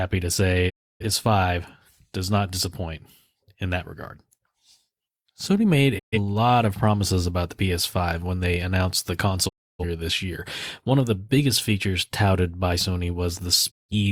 happy to say PS5 does not disappoint in that regard. Sony made lot of promises about the PS5 when they announced the console earlier this year. One of the biggest features touted by Sony was the speed